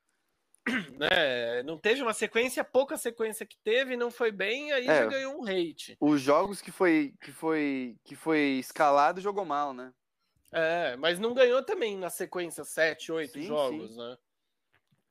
Né? Não teve uma sequência, pouca sequência que teve, não foi bem, aí é, já ganhou um hate. Os jogos que foi que foi que foi escalado jogou mal, né? É, mas não ganhou também na sequência sete, oito jogos, sim. né?